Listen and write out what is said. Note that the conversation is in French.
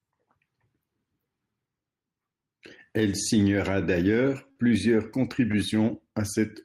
Elle signera d’ailleurs plusieurs contributions à cette